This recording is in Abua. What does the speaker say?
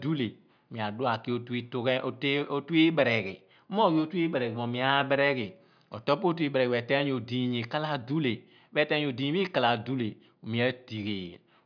aduleh mi adua a ki otuibere ghi mi ro ghi otu ibereghi pho, mia bereghi otool po otuibeereghi pho, mia tool eteeny odiiny ikaalah reteeny odiiny pho ikala pho mia tigheel.